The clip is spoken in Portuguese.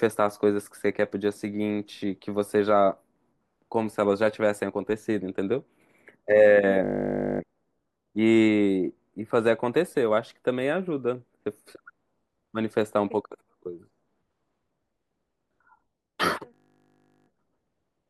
manifestar as coisas que você quer pro dia seguinte, que você já, como se elas já tivessem acontecido, entendeu? E, e fazer acontecer. Eu acho que também ajuda você manifestar um pouco essas coisas.